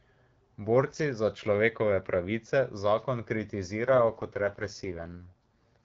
Borci za človekove pravice zakon kritizirajo kot represiven.